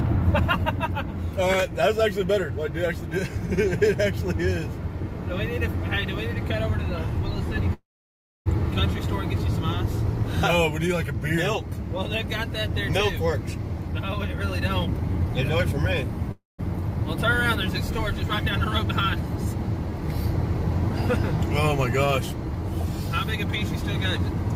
uh, that's actually better. Like, dude, actually, did, it actually is. Do we need to? Hey, do we need to cut over to the Willow City Country Store and get you some ice? Oh, we need like a beer. Milk. Well, they have got that there Milk too. works. No, it really don't. They know it for me. Well, turn around. There's a store just right down the road behind us. oh my gosh. How big a piece you still got,